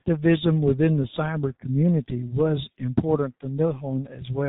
Activism within the cyber community was important to Milhon as